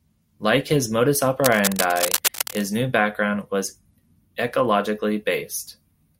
Like his modus operandi, his new background was ecologically-based.